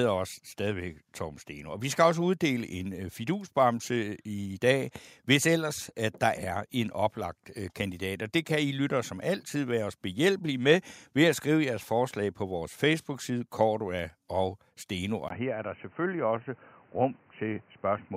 hedder også stadigvæk Tom Steno. Og vi skal også uddele en øh, fidusbamse i dag, hvis ellers at der er en oplagt øh, kandidat. Og det kan I lytter som altid være os behjælpelige med ved at skrive jeres forslag på vores Facebook-side Kortua og Steno. Og her er der selvfølgelig også rum til spørgsmål